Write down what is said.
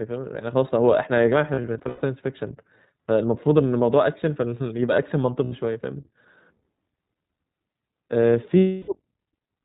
فاهم يعني خلاص هو احنا يا جماعه احنا مش بنتابع ساينس فيكشن فالمفروض ان الموضوع اكشن فيبقى اكشن منطقي شويه فاهم آه، في